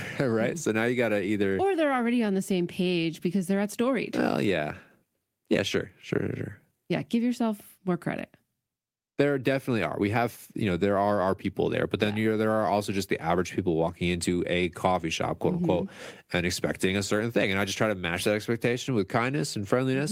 right mm-hmm. so now you gotta either or they're already on the same page because they're at storied well yeah yeah sure sure sure yeah give yourself more credit there definitely are we have you know there are our people there but then yeah. you there are also just the average people walking into a coffee shop quote mm-hmm. unquote and expecting a certain thing and i just try to match that expectation with kindness and friendliness